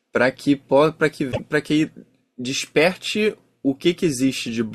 para que para que vem, para que desperte o que que existe de